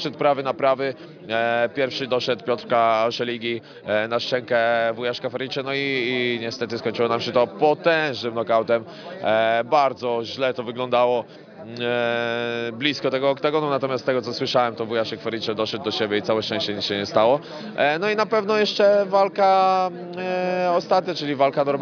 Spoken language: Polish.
poszedł prawy na prawy. E, pierwszy doszedł Piotrka Szeligi e, na szczękę wujaszka Fericze, no i, i, niestety skończyło nam się to potężnym nokautem. E, bardzo źle to wyglądało e, blisko tego oktagonu, natomiast z tego co słyszałem, to Wujaszek Fericze doszedł do siebie i całe szczęście nic się nie stało. E, no i na pewno jeszcze walka e, ostatnia, czyli walka